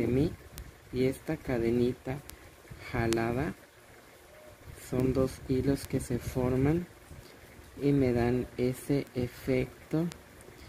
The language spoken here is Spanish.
mí y esta cadenita jalada son dos hilos que se forman y me dan ese efecto